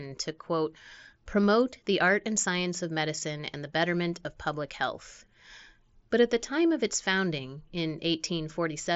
to, quote, promote the art and science of medicine and the betterment of public health. But at the time of its founding, in 1847,